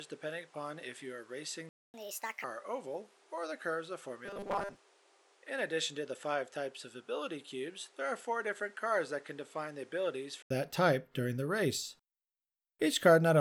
depending upon if you are racing the stock car oval or the curves of Formula 1. In addition to the five types of ability cubes, there are four different cars that can define the abilities for that type during the race. Each card not